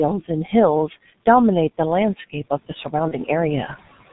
fields and hills dominate the landscape of the surrounding area.